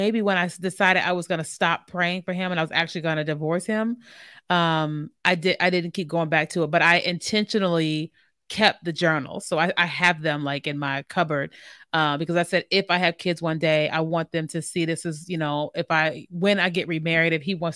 Maybe when I decided I was going to stop praying for him and I was actually going to divorce him, um, I did. I didn't keep going back to it, but I intentionally kept the journals. So I, I have them like in my cupboard uh, because I said, if I have kids one day, I want them to see this is, you know, if I, when I get remarried, if he wants